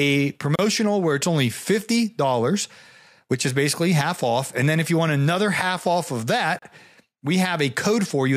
a promotional where it's only $50, which is basically half off. And then if you want another half off of that, we have a code for you.